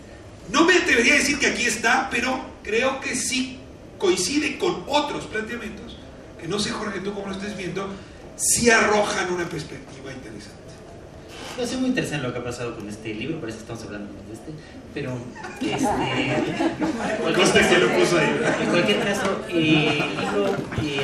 No me atrevería a decir que aquí está, pero creo que sí coincide con otros planteamientos, que no sé Jorge, tú como lo estés viendo, sí arrojan una perspectiva interesante. No sé, muy interesante lo que ha pasado con este libro, por eso estamos hablando de este, pero este... que lo puso ahí. En cualquier caso, eh, el libro, y